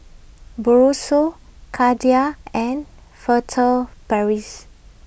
Brosol Kordel's and Furtere Paris